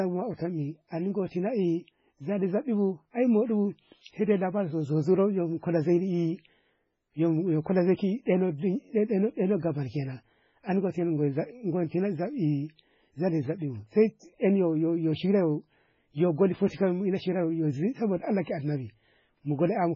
mukabta mi ande goti zani zubti bo ae sai de labari ma zuri ko kulo zui ki yu kolo zui ki deno gaban kenan ande gonteno zalizabi sai ae yu shiro yu saboda allah ka annabi mo gulo kamu